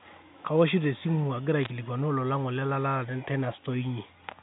kawoshito esimu agira aikilikuanu olola ngole latalaa teina store inyi